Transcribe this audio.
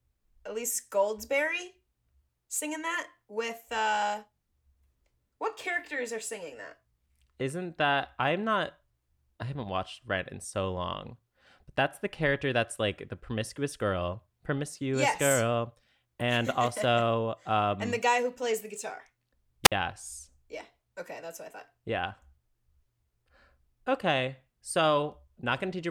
Elise Goldsberry singing that with uh what characters are singing that? isn't that I'm not I haven't watched Rent in so long. But that's the character that's like the promiscuous girl, promiscuous yes. girl, and also um and the guy who plays the guitar. Yes. Yeah. Okay, that's what I thought. Yeah. Okay. So, not going to teach your